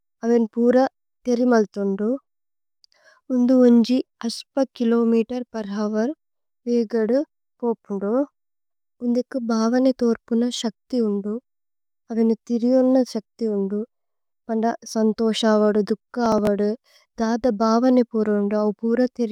അവേന്। പൂര തേരിമല്ത് ഓന്ദോ ഉന്ദു ഉന്ജി അസ്പ കിലോമേതേര്। പരവര് വേഗദു പൂപുന്ദു ഉന്ദേക്കു ഭവനേ। തോര്പുന ശക്തി ഓന്ദോ അവേനേ തിരി ഓന്ന ശക്തി। ഓന്ദോ പന്ദ സന്തോശ ഓന്ദോ ദുക്ക ഓന്ദോ ദദ ഭവനേ പൂര ഓന്ദോ അപുര തേരി।